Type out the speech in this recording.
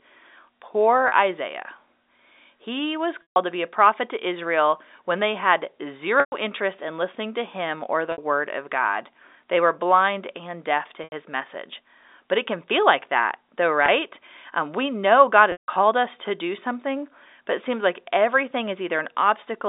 Poor Isaiah. He was called to be a prophet to Israel when they had zero interest in listening to him or the word of God. They were blind and deaf to his message. But it can feel like that, though, right? Um, we know God has called us to do something, but it seems like everything is either an obstacle